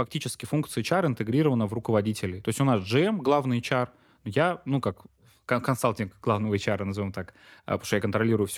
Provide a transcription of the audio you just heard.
фактически функция HR интегрирована в руководителей. То есть у нас GM, главный HR, я, ну как консалтинг главного HR, назовем так, э, потому что я контролирую всю